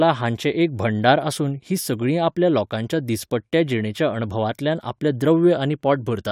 हांचें एक भंडार आसून हीं सगळीं आपल्या लोकांच्या दिसपट्ट्या जिणेच्या अणभवांतल्यान आपलें द्रव्य आनी पोट भरतात.